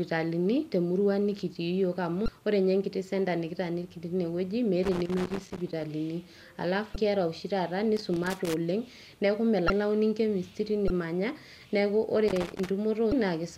sipitalini te murua nikitii iyiok amu, ore ninye enkiti centre nikitaaniki teine wueji meeta enemetii sipitali. Alafu nkera oshi taata nisumate oleng. Niaku melauni nemelauni chemist teine nikimanya, niaku ore entumoto oo naa